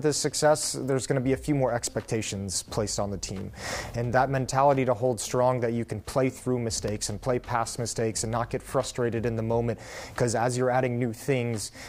this success, there's going to be a few more expectations placed on the team. And that mentality to hold strong that you can play through mistakes and play past mistakes and not get frustrated in the moment. Because as you're adding new things,